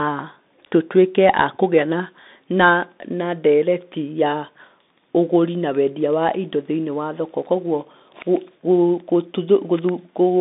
tũtwĩke a kũgĩa na na ndereti ya ũgũri na wendia wa indo thĩ-inĩ wa thoko, koguo kũ gũ,